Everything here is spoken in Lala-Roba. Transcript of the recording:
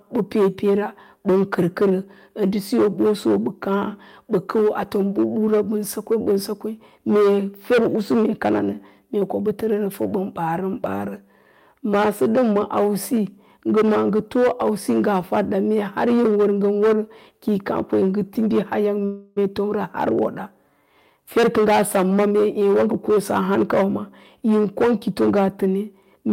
mbə pee peerara, mbən kərkərə, ndə siyo ɓoso mbə káá mbə kəu a tom bukbukra, mbən səkwéé, mbən səkwá fer tusú mee mee kananə, mee ko mbə tərən pə ɓan mbarən-mbarə, maaso dəm ma auwesi, ngə maá ngə too ausi ngaa fadda, mee har yin wər ngə wərə ki yi káá ko yi ngə timbi hayang har woɗa. Fer kə ngaa sa ma mee ngə kosaa hankawa ma yin kong kito ngaa təne,